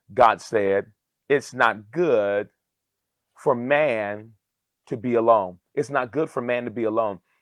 God said, It's not good for man to be alone. It's not good for man to be alone.